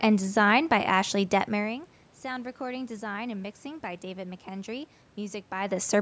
and design by Ashley Detmering, sound recording design and mixing by David McKendry, music by The